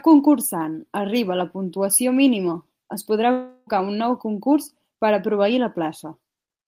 concursant arriba a la puntuació mínima, es podrà convocar un nou concurs per a proveir la plaça.